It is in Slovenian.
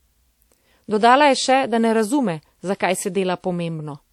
Dodala je še, da ne razume, zakaj se dela pomembno.